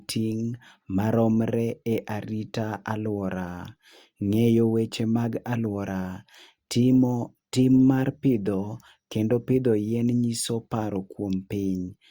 ting ma romre e arita aluora, ngeyo weche mag aluora ,timo tim mar poudho kendo pidho yien ngiso paro kuom Piny